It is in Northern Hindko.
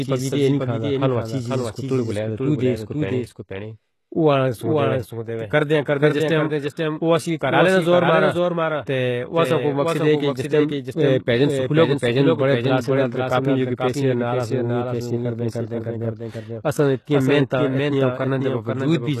چیز سبزی پکی سی۔ اینی کھاندا خالو اچھی چیز اے، اس کو تول گولائے دو تے اس کو پینے اوہ آئین سنکھدے نیں تے کر دے نیں۔ کر دے نیں جس تے ام اوہی اسی وی کر گھدے ہووے، زور مارا تے اوہ اساں دا مقصد اے کہ جس تے پیجیں سکولے ہوئے پیجیں، بڑے دلاسے نارده کافی نیں جو کہ پیسے نارده، اساں کوں اینی پیسے کر دے نیں۔ کر دے نیں اساں اتنی محنت اتنیاں کرن دے باوجود وی